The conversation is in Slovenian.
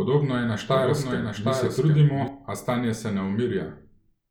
Podobno je na Štajerskem: "Mi se trudimo, a stanje se ne umirja.